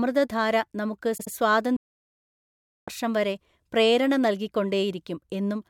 അമൃതധാര നമുക്ക് സ്വാതന്ത്ര്യത്തിന്റെ വർഷം വരെ പ്രേരണ നല്കിക്കൊണ്ടേയിരിക്കും എന്നും